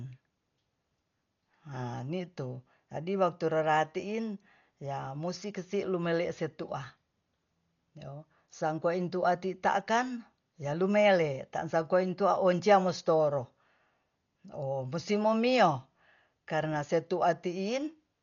ni'tu jadi waktu rora ti'in ya musi kesilumele setu'a sangkoingtuati ta'kan yalumele ta'ansokiauwan monstoro musimomio karna setua ti'in